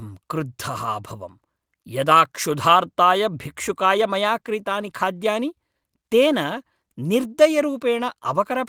क्रुद्धः अभवं यदा क्षुधार्ताय भिक्षुकाय मया क्रीतानि खाद्यानि तेन निर्दयरूपेण